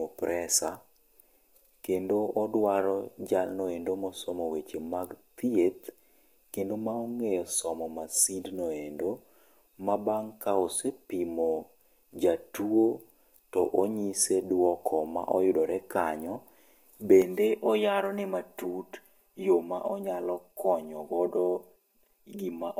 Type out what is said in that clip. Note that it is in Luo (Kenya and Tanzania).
presa, kendo odwaro jalno endo ma osomo weche mag thieth kendo ma ong'eyo somo masind no endo, ma bang' ka osepimo jatuo to ong'ise duoko ma oyudre kanyo bende oyaro ne matut yoo ma nyalo konyo gi ma